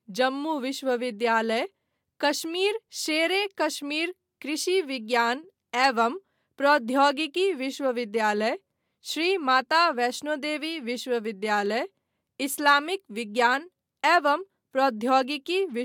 जम्मू विश्वविद्यालय, कश्मीर शेर ए कश्मीर कृषि विज्ञान एवं प्रौद्योगिकी विश्वविद्यालय, श्री माता वैष्णो देवी विश्वविद्यालय, इस्लामिक विज्ञान एवं प्रौद्योगिकी